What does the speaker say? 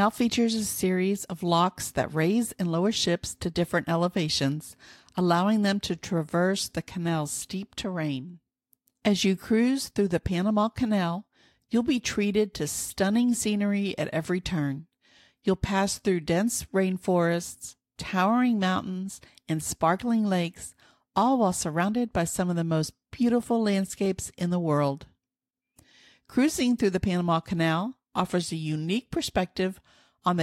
features a series of locks that raise and lower ships to different elevations, allowing them to traverse the canal's steep terrain. As you cruise through the Panama Canal, you'll be treated to stunning scenery at every turn. You'll pass through dense rainforests, towering mountains, and sparkling lakes all while surrounded by some of the most beautiful landscapes in the world. Cruising through the Panama Canal offers a unique perspective on the